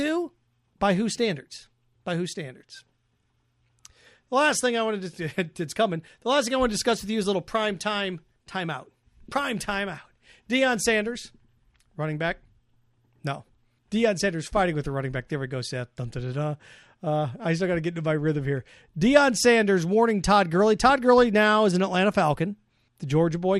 do, by whose standards? By whose standards? The last thing I wanted to it's coming. The last thing I want to discuss with you is a little prime time timeout. Prime timeout. Deion Sanders, running back. No. Deion Sanders fighting with the running back. There we go, Seth. Dun, uh, I still got to get into my rhythm here. Deion Sanders warning Todd Gurley. Todd Gurley now is an Atlanta Falcon. The Georgia boy